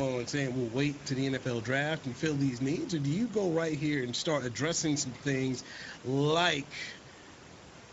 on saying we'll wait to the NFL draft and fill these needs, or do you go right here and start addressing some things like